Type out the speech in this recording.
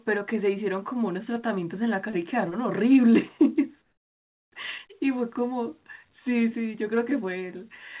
pero que se hicieron como unos tratamientos en la cara y quedaron horribles. Y fue como, sí, sí, yo creo que fue él.